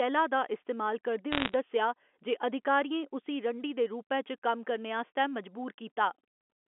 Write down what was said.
Stella दा इस्तेमाल करदे होई दस्सेआ जे अधिकारियें उसी रंडी दे रूपै च कम्म करने आस्तै मजबूर कीता।